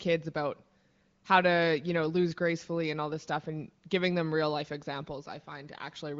kids about how to you know lose gracefully and all this stuff, and giving them real life examples. I find actually